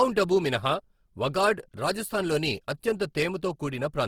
mount Abu మినహా, వగాడ్ రాజస్థాన్ లోని అత్యంత తేమతో కూడిన